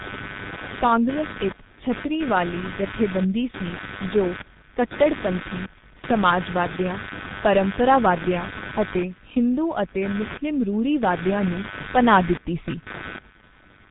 ਕਾਂਗਰਸ ਇੱਕ ਛਤਰੀ ਵਾਲੀ ਜਥੇਬੰਦੀ ਸੀ, ਜੋ ਕੱਟੜਪੰਥੀ ਸਮਾਜਵਾਦੀਆਂ, ਪਰੰਪਰਾਵਾਦੀਆਂ ਅਤੇ ਹਿੰਦੂ ਅਤੇ ਮੁਸਲਿਮ ਰੂੜ੍ਹੀਵਾਦੀਆਂ ਨੂੰ ਪਨਾਹ ਦਿੱਤੀ ਸੀ।